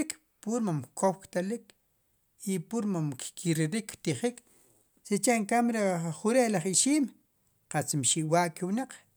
pur mon koow ktelik, i pur mom kkiririk, rtijik, sicha' mkamb'ri ajwre'laj ixim qatz mxi' waake wnaq